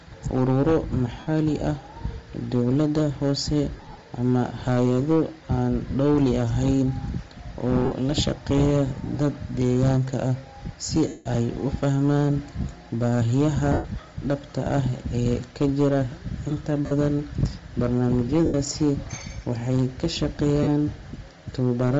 ururo maxalli ah, dowladda hoose, ama hay’ado aan dowli ahayn oo la shaqeeya dad deegaanka ah si ay u fahmaan baahiyaha dhabta ah ee ka jira. Inta badan, barnaamijyadaasi waxay ku shaqeeyaan tabarucaad